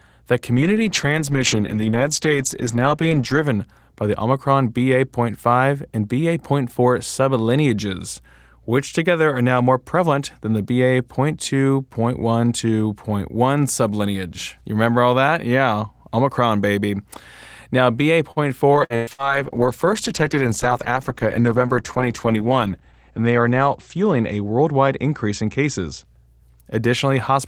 that community transmission in the United States is now being driven by the Omicron BA.5 and BA.4 sublineages, which together are now more prevalent than the BA.2.1.2.1 sublineage. You remember all that? Yeah, Omicron, baby. Now, BA.4 and 5 were first detected in South Africa in November 2021, and they are now fueling a worldwide increase in cases. Additionally,